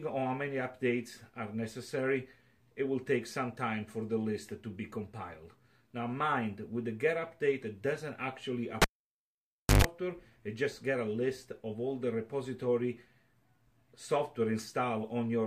on how many updates are necessary, it will take some time for the list to be compiled. Now mind, with the get update, it doesn't actually software. It just get a list of all the repository software installed on your